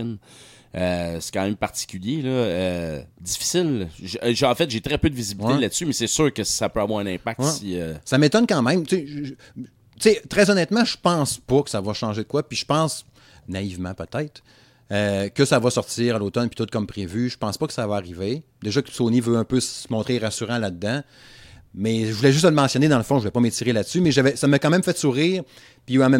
c'est quand même particulier. Là. difficile. en fait, j'ai très peu de visibilité là-dessus, mais c'est sûr que ça peut avoir un impact. ça m'étonne quand même. très honnêtement, je pense pas que ça va changer de quoi. Puis je pense naïvement peut-être, euh, que ça va sortir à l'automne, puis tout comme prévu. Je pense pas que ça va arriver. Déjà que Sony veut un peu se montrer rassurant là-dedans. Mais je voulais juste le mentionner, dans le fond, je ne vais pas m'étirer là-dessus, mais ça m'a quand même fait sourire, puis en même